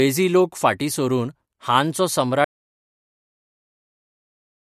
Yuezhi लोक फाटीं सरून हानचो सम्राट